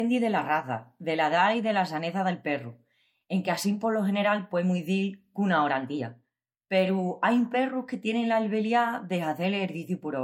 pendi dela raza, dela edá i dela saneza'l perru, enque assín polo general poemus izil qu'una ora al día. Peru ain perrus que tienin l'albeliá de hazel exercicius por